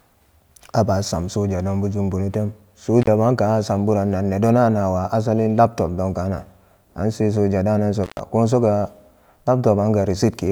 aba sam soja don pu jum bonate soja baan kaan a samburan nedona wa wa asalin laptop don karan ase soja daannan soga goon soga laptop anga receipt